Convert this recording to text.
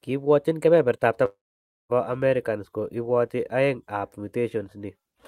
Kibwotyin kepeperta po Americans ko iboti aeng'ap mutation ni.